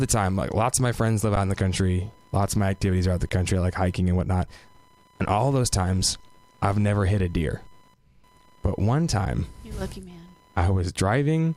the time, like lots of my friends live out in the country. Lots of my activities are out the country, like hiking and whatnot. And all those times, I've never hit a deer. But one time, you lucky man, I was driving